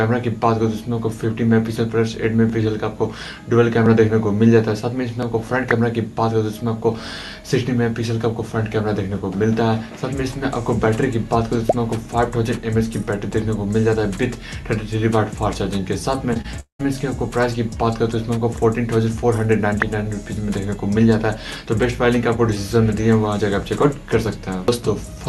camera की बात करें तो इसमें आपको fifty mega pixel plus eight mega pixel का आपको डुअल कैमरा देखने को मिल जाता है साथ में इसमें आपको फ्रंट कैमरा की बात करें तो इसमें आपको सिक्सटी मेगा पिक्सल का आपको फ्रंट कैमरा देखने को मिलता है साथ में इसमें आपको बैटरी की बात करें तो आपको फाइव थाउजेंड एम की बैटरी देखने को मिल जाता है with thirty three watt fast charging के साथ में साथ में इसके आपको प्राइस की बात करें तो इसमें आपको fourteen thousand four hundred ninety nine rupees में देखने को मिल जाता है तो बेस्ट वायलिंग का आपको डिसीजन में दिए वहाँ जाकर आप चेकआउट कर सकते हैं दोस्तों